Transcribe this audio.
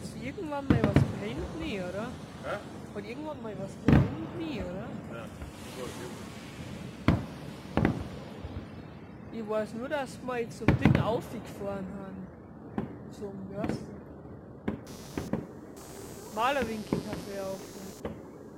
jetzt irgendwann mal was brennt? Nee, oder? Hä? Hat irgendwann mal was brennt? Nee, oder? Ja, ich weiß nur, dass wir jetzt zum Ding aufgefahren haben. So ein malerwinkel Malerwinkelkaffee auf.